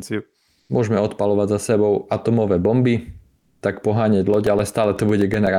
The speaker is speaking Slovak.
Môžeme odpalovať za sebou atomové bomby, tak poháňať loď, ale stále to bude generačná